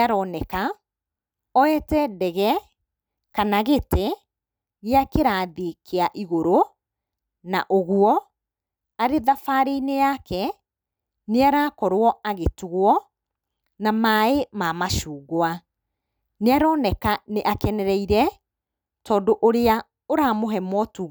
aroneka oete ndege, kana gĩtĩ gĩa kĩrathi kĩa igũrũ, na ũguo, arĩ thabarĩ-inĩ yake, nĩ arakorwo agĩtugwo na maaĩ ma macungwa, nĩ aroneka nĩ akenereire tondũ ũrĩa ũramũhe motungata